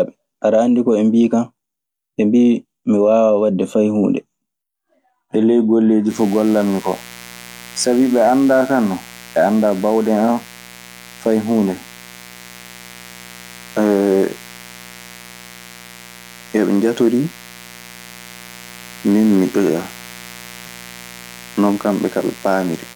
Aɗe anni ko ɓe mbii kan? Ɓe mbii mi waawa waɗde fay huunde"